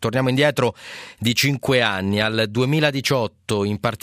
torniamo indietro di 5 anni, al 2018, in